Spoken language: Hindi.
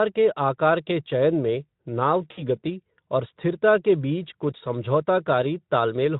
के आकार के चयन में नाव गति और स्थिरता के बीच कुछ समझौताकारी तालमेल